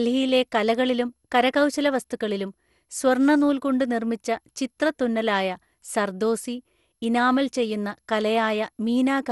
ഡെൽഹിയിലെ കലകളിലും കരകൗശലവസ്തുക്കളിലും സ്വർണ്ണ നൂൽ കൊണ്ട് നിർമ്മിച്ച ചിത്രത്തുന്നലായ സർദോസി, ഇനാമൽ ചെയ്യുന്ന കലയായ മീനാകാരി